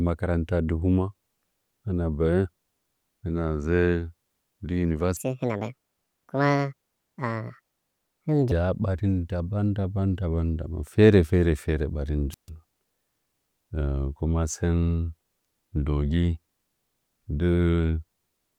makaranta hɨna mgbɚɚ university hɨna mgbɚɚ kuma aen hɨn mɨ jaa ɓarih dabang dabang fere fere fere ɓarin ja’anɚ kuma sɚu ndɚwogin nyi